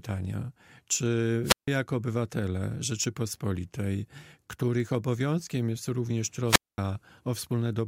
pytania, czy jako obywatele Rzeczypospolitej, których obowiązkiem jest również troska o wspólne dobro,